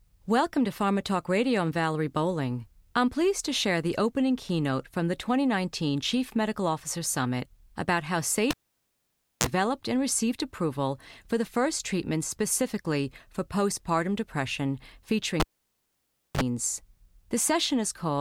Welcome to Pharma Talk Radio. I'm Valerie Bowling. I'm pleased to share the opening keynote from the 2019 Chief Medical Officer Summit about how Sage developed and received approval for the first treatment specifically for postpartum depression, featuring Kanes. The session is called